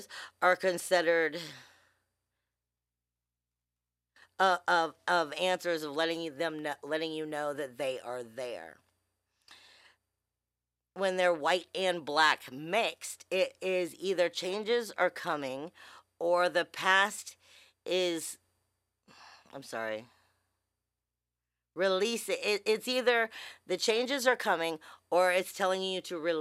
are considered uh, of, of, answers of letting them know, letting you know that they are there. When they're white and black mixed, it is either changes are coming or the past is I'm sorry. Release it. it. It's either the changes are coming or it's telling you to